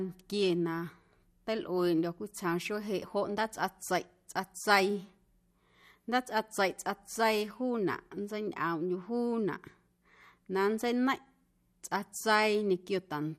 Nantquie na teilꞌueeꞌndyo̱ cwitsjoom xuee jeꞌ joꞌ ndaatsꞌa tseiꞌ tsꞌatseii, ndaatsꞌa tseiꞌ tsꞌatseii juunaꞌ nntseiñꞌoomꞌndyuꞌ juunaꞌ na nntseineiⁿꞌ tsꞌatseii ñequio ta̱nda